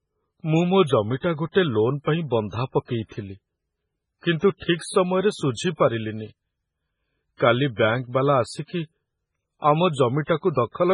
ମୁଁ ମୋ' ଜମିଟା ଗୋଟେ ଲୋନ୍ ପାଇଁ ବନ୍ଧା ପକେଇଥିଲି, କିନ୍ତୁ ଠିକ୍ ସମୟରେ ଶୁଝିପାରିଲିନି । କାଲି ବ୍ୟାଙ୍କ୍‌ ବାଲା ଆସିକି ଆମ ଜମିଟାକୁ ଦଖଲ